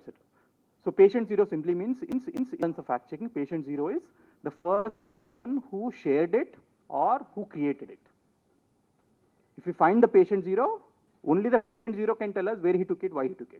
etc. So patient zero simply means in parlance of fact checking, patient zero is the first person who shared it or who created it. If we find the patient zero, only the zero can tell us where he took it, why he took it,